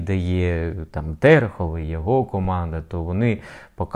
дає там Терховий, його команда, то вони показують